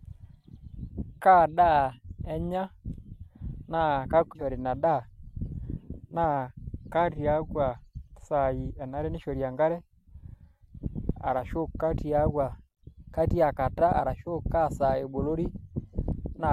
kaa daa enya naa nishori ina daa naa ketiakua saai enare nishori enkare arashu ketia kata arashu kaa saa ebolori naa